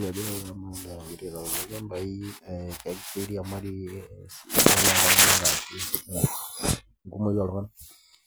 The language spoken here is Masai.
naa...engumoi ooltunganak.